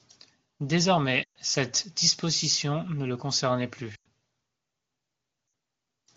Désormais, cette disposition ne le concernait plus.